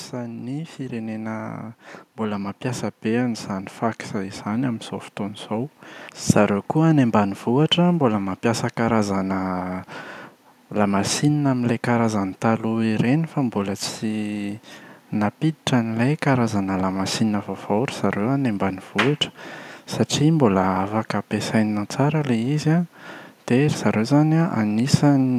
anisan’ny firenena mbola mampiasa be an’izany fax izany amin’izao fotoana izao. Zareo koa any ambanivohitra mbola mampiasa karazana lamasinina amin’ilay karazany taloha ireny fa mbola tsy nampiditra an’ilay karazana lamasinina vaovao ry zareo any ambanivohitra. Satria mbola afaka ampiasaina tsara ilay izy an. Dia ry zareo izany an, anisan’ny